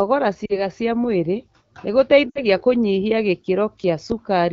Kũnogora cĩiga cia mwĩrĩ nĩgũteithagia kũnyihia gĩkiro kĩa cukari